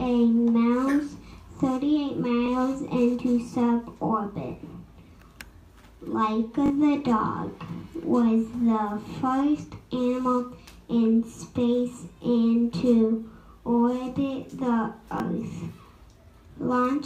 a Mouse 38 miles into suborbit. Like the dog was the first animal in space and to orbit the Earth. Launched